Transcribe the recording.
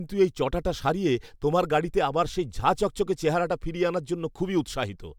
কিন্তু এই চটাটা সারিয়ে তোমার গাড়িতে আবার সেই ঝাঁ চকচকে চেহারাটা ফিরিয়ে আনার জন্য খুবই উৎসাহিত।